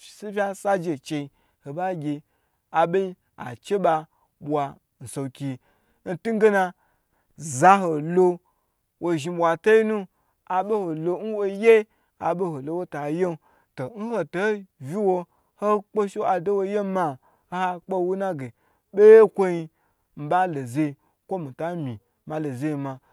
so aje ncheye hoba gye aboyi acheba bwo a nso wokiyi ntugena zaholo wozhi bwatoyinu aboholo nwoye aboholo nwota yen to n ho ton viwo hokpe she adowo ye yin ma nha kpe nwna na ge beye kwoyni mbalo ze yei kwo mita lo ze yei ma